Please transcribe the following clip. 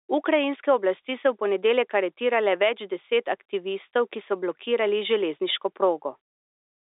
Ukrajinske oblasti so v ponedeljek aretirale več deset aktivistov, ki so blokirali železniško progo.